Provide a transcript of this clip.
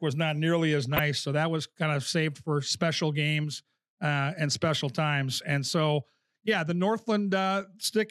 was not nearly as nice. So that was kind of saved for special games uh, and special times. And so, yeah, the Northland uh, stick